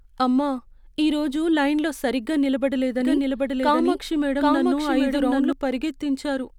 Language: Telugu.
అమ్మా, ఈరోజు లైన్లో సరిగ్గా నిలబడలేదని కామాక్షి మేడం నన్ను ఐదు రౌండ్లు పరిగెత్తించారు.